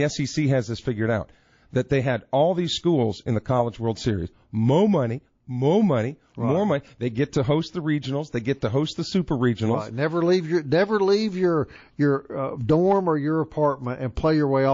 SEC has this figured out. That they had all these schools in the College World Series, more money, more money, right. more money. They get to host the regionals. They get to host the super regionals. Right. Never leave your never leave your your uh, dorm or your apartment and play your way all